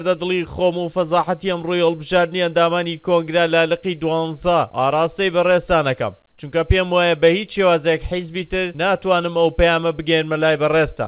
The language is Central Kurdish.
دەردەدڵی خۆم و فەزاحەتی ئەم ڕووی هەڵبژاردننی ئەندامانی کۆنگرا لالقی دوانزا ئاراستەی بە ڕێستانەکەم چونکە پێم وایە بە هیچ شێوازێک حیزبی تر ناتوانم ئەو پەیامە بگەێنمە لای بەڕێستا